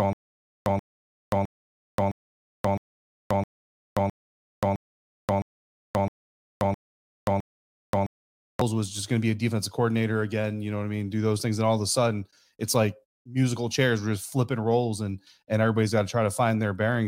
Bowles was just going to be a defensive coordinator again. You know what I mean? Do those things, and all of a sudden, it's like musical chairs. We're just flipping roles, and and everybody's got to try to find their bearings,